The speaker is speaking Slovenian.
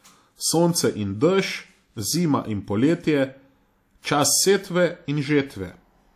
Sonce in dež, zima in poletje, čas setve in žetve.